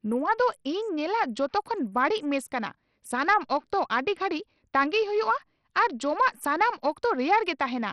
ᱱᱚᱣᱟ ᱫᱚ ᱤᱧ ᱧᱮᱞᱟᱜ ᱡᱚᱛᱚ ᱠᱷᱚᱱ ᱵᱟᱹᱲᱤᱡ ᱢᱮᱥ ᱠᱟᱱᱟ ᱾ ᱥᱟᱱᱟᱢ ᱚᱠᱛᱚ ᱟᱹᱰᱤ ᱜᱷᱟᱹᱲᱤᱡ ᱛᱟᱹᱜᱤᱭ ᱦᱩᱭᱩᱜᱼᱟ ᱟᱨ ᱡᱚᱢᱟᱜ ᱥᱟᱱᱟᱢ ᱚᱠᱛᱚ ᱨᱮᱭᱟᱲ ᱜᱮ ᱛᱟᱦᱮᱸᱱᱟ ᱾